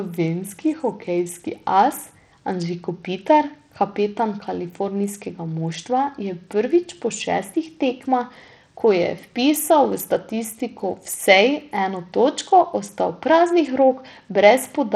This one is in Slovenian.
Slovenski hokejski as Anže Kopitar, kapetan kalifornijskega moštva, je prvič po šestih tekmah, ko je vpisal v statistiko vsej eno točko, ostal praznih rok brez